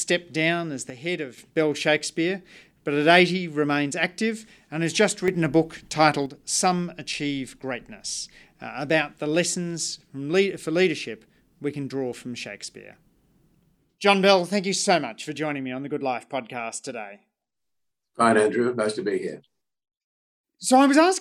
stepped down as the head of Bell Shakespeare, but at 80 remains active and has just written a book titled Some Achieve Greatness uh, about the lessons for leadership we can draw from Shakespeare. John Bell, thank you so much for joining me on the Good Life podcast today. Fine, Andrew. Nice to be here. So I was asking